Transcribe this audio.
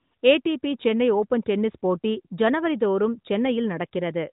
ATP Chennai open tennis போட்டி ஜனவரி தோறும் சென்னையில் நடக்கிறது.